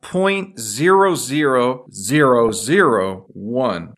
0.00001.